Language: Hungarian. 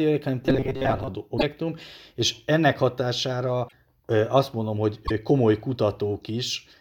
hanem tényleg egy elhadó objektum, és ennek hatására azt mondom, hogy komoly kutatók is